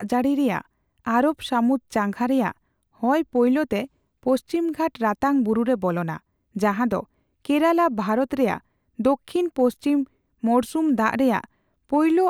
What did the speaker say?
ᱫᱟᱜᱼᱡᱟᱹᱲᱤ ᱨᱮᱭᱟᱜ ᱟᱨᱚᱵ ᱥᱟᱹᱢᱩᱫ ᱪᱟᱸᱜᱟ ᱨᱮᱭᱟᱜ ᱦᱚᱭ ᱯᱳᱭᱞᱳᱛᱮ ᱯᱚᱥᱪᱷᱤᱢᱜᱷᱟᱴ ᱨᱟᱛᱟᱝ ᱵᱩᱨᱩ ᱨᱮ ᱵᱚᱞᱚᱱᱟ, ᱡᱟᱦᱟᱫᱚ ᱠᱮᱨᱟᱞᱟ ᱵᱷᱟᱨᱚᱛ ᱨᱮᱭᱟᱜ ᱫᱚᱠᱠᱷᱤᱱᱼᱯᱚᱥᱪᱷᱤᱢ ᱢᱚᱲᱥᱩᱢ ᱫᱟᱜ ᱨᱮᱭᱟᱜ ᱯᱳᱭᱞᱳ